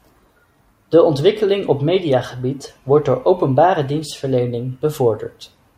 De ontwikkeling op mediagebied wordt door openbare dienstverlening bevorderd.